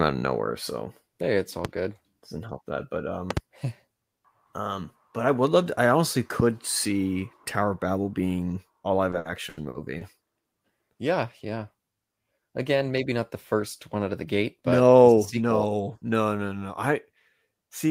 out of nowhere. So hey, it's all good. Doesn't help that, but um, um, but I would love. To, I honestly could see Tower of Babel being a live action movie. Yeah, yeah. Again, maybe not the first one out of the gate, but no, no, no, no, no. I See,